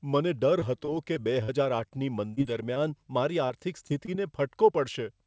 મને ડર હતો કે બે હજાર આઠની મંદી દરમિયાન મારી આર્થિક સ્થિતિને ફટકો પડશે.